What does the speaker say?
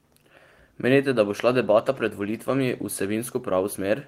Menite, da bo šla debata pred volitvami v vsebinsko pravo smer?